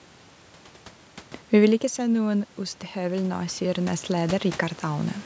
- Vi vil ikke se noen ostehøvel nå, sier nestleder Richard Aune.